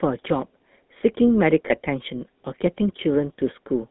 for a job seeking medical attention or getting children to school